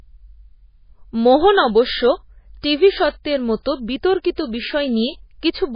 মোহন অবশ্য, টিভি স্বত্ত্বের মতো, বিতর্কিত বিষয় নিয়ে কিছু